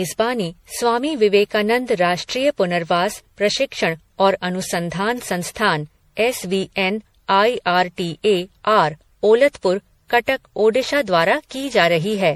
मेजबानी स्वामी विवेकानंद राष्ट्रीय पुनर्वास, प्रशिक्षण और अनुसंधान संस्थान, S V N I R T A R Olatpur, Cuttack, Odisha द्वारा की जा रही है।